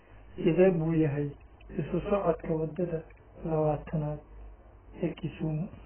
Sidee buu yahay isu socodka wadada lawatan -aad ee Kisumu?